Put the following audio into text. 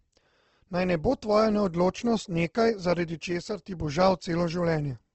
Naj ne bo tvoja neodločnost nekaj, zaradi česar ti bo žal celo življenje.